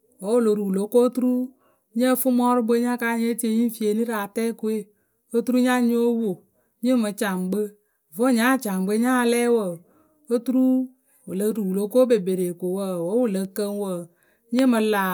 wǝ́ wǝ lo ruu wǝ lo ko oturu oturu nyǝ fǝ mɔrʊkpǝ we nya ka ya nyée tie nyǝŋ fieeni rǝ atɛɛkǝ we. oturu nya nyóo wo nyǝ mǝ caŋ kpǝ. Voŋ nya caŋ kpǝ nya lɛ wǝǝ, oturu wǝ lo ruu wǝ lo ko kpekperee ko wǝǝ wǝ́ wǝ lǝ kǝŋ wǝǝ, nyǝ ŋ mǝ laa